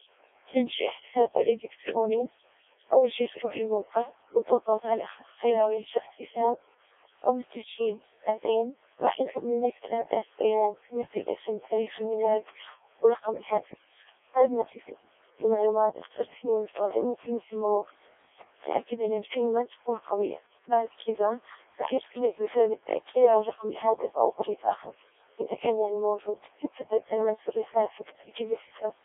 تنشئ حساب بريد إلكتروني أول شئ تروح للموقع وتظغط علي إنشاء حساب أو التسجيل بعدين راح يطلب منك تعب أس بيانات مثل إسم ،تاريخ الميلاد، ورقم الهاتف بعد ما تكتب المعلومات إختر إسم المستخدم وكلمة المرور، تأكد إن الكلمة تكون قوية، بعد كدة راح يرسلك رسالة تأكيد علي رقم الهاتف أو بريد آخر إذا كان يعني موجود، إتبع تعليمات الرسالة حج تأكيد الحساب.